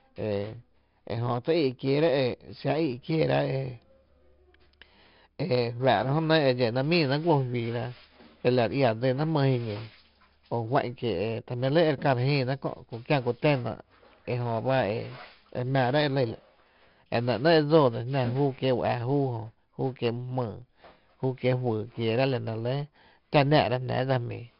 e jö tý í’ kiéé’ rá’ e xa í’ kieerá’ e dxénáá’ míi ná’ guoo juiira e la jóó’ e re ienáá’ jmyy jiñi jo juá’n kie’ ta jmí lɇ e re kä re jïï naá’ kö’ ku kiää ku ténáá’ e jö ba e jmⱥⱥ rá e lɇ la’ e nɇ nɇɇ’ e dsoo dsín jná júu kiee’ e ä júu júu kiee’ my jmýy júu kiee’ juyy kieerá’, la nɇ tⱥ náá’ jnáá’ dsa jmií.